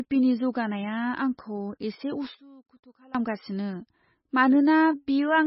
जि.डि.पि.नि जौगानाया आंखौ एसे उसु खुथु खालामगासिनो, मानोना बेयो